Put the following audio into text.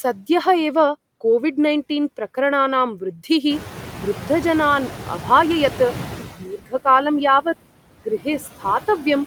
सद्यः एव COVID nineteen प्रकरणानां वृद्धिः वृद्धजनान् अभाययत्, दीर्घकालं यावत् गृहे स्थातव्यम्